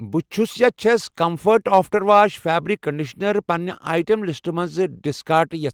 بہٕ چھس چھَس comfort after wash fabric conditioner پنِنہِ آیٹم لسٹہٕ منٛز ڈسکارڑ